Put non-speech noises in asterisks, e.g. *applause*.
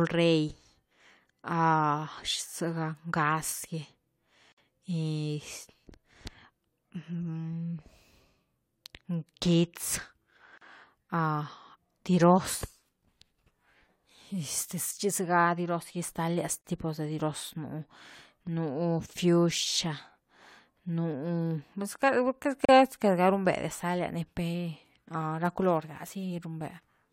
rey, zega ngaz gy, quitz diroz, este chi zega diroz gy stalias tipos de diroz nú, nú fiusha, nú *unintelligible* queity run ve dia stalias pe, ra color gá sigy run’ve.